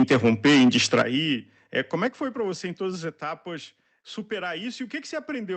interromper, em distrair. É, como é que foi para você, em todas as etapas, superar isso e o que, que você aprendeu